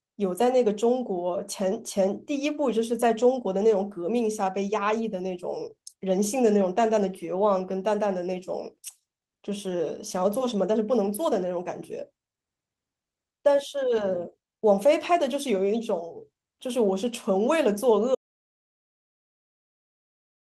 有在那个中国前前第一部就是在中国的那种革命下被压抑的那种人性的那种淡淡的绝望，跟淡淡的那种就是想要做什么但是不能做的那种感觉。但是王菲拍的就是有一种就是我是纯为了作恶，